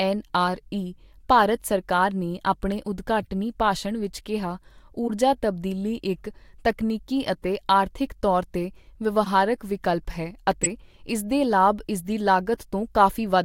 MNRE, Bharat ਸਰਕਾਰ ਨੇ ਆਪਣੇ ਉਦਘਾਟਨੀ ਭਾਸ਼ਣ ਵਿੱਚ ਕਿਹਾ, ਊਰਜਾ ਤਬਦੀਲੀ ਇੱਕ ਤਕਨੀਕੀ ਅਤੇ ਆਰਥਿਕ ਤੌਰ ਤੇ ਵਿਵਹਾਰਕ ਵਿਕਲਪ ਹੈ ਅਤੇ ਇਸਦੇ ਲਾਭ ਇਸਦੀ ਲਾਗਤ ਤੋਂ ਕਾਫ਼ੀ ਵੱਧ